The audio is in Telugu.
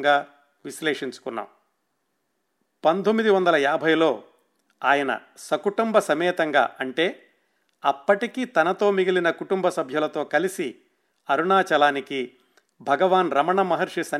విశ్లేషించుకున్నాం పంతొమ్మిది వందల యాభైలో ఆయన సకుటుంబ సమేతంగా అంటే అప్పటికీ తనతో మిగిలిన కుటుంబ సభ్యులతో కలిసి అరుణాచలానికి భగవాన్ రమణ మహర్షి